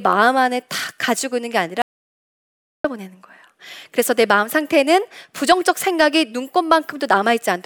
마음 안에 다 가지고 있는 게 아니라 흘려보내는 거예요. 그래서 내 마음 상태는 부정적 생각이 눈꽃만큼도 남아있지